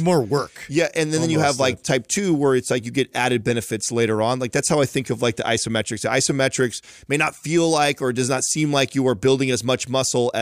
more work. Yeah, and then, then you have like type two where it's like you get added benefits later on. Like that's how I think of like the isometrics. The isometrics may not feel like or does not seem like you are building as much muscle